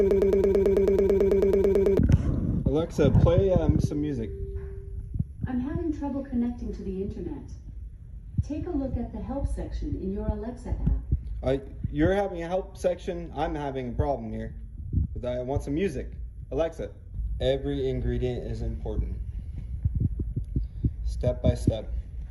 gonna Alexa, play um, some music. I'm having trouble connecting to the internet. Take a look at the help section in your Alexa app. I, you're having a help section, I'm having a problem here. I want some music. Alexa, every ingredient is important. Step by step.